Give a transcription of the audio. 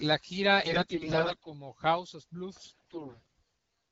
la gira era tildada como "House of Blues Tour".